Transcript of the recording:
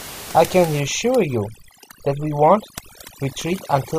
I can reassure you, that we won't retreat until